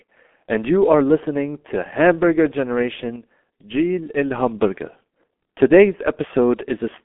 and you are listening to Hamburger Generation Jil El Hamburger. Today's episode is a